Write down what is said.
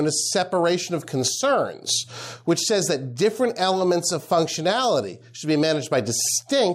known as separation of concerns, which says that different elements of functionality should be managed by distinct